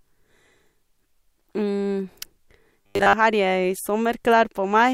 I dag har jeg sommerklær på meg.